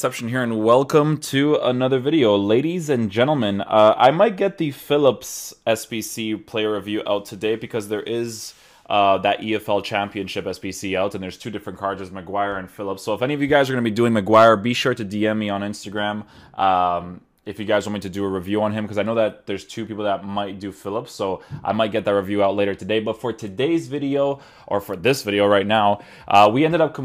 Inception here and welcome to another video. Ladies and gentlemen, uh, I might get the Phillips SBC player review out today because there is uh, that EFL Championship SBC out and there's two different cards, there's Maguire and Phillips. So if any of you guys are going to be doing Maguire, be sure to DM me on Instagram. Um, if you guys want me to do a review on him because I know that there's two people that might do Phillips, so I might get that review out later today. But for today's video, or for this video right now, uh, we ended up